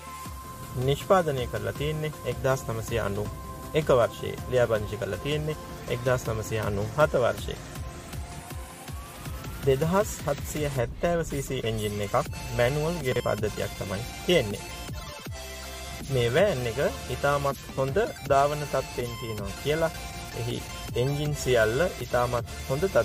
නිෂ්පාදනය කරලා තියන්නේ එක්දස් නමසය අනුු එක වර්ෂයේ ලියාපංචි කළ තියෙන්නේ එක්දස් නමසය අනු හත වර්ෂය. දෙදහස් හත්සිය හැත්තෑවCC එන්ජින් එකක් මැනුවල්ගේ පද්ධතියක් තමයි තියෙන්නේ. මේ වෑන් එක ඉතාමත් හොඳ ධාවන තත්වෙන් තියෙනවා කියලා එහි එන්ජින් සියල්ල ඉතාමත් හොඳ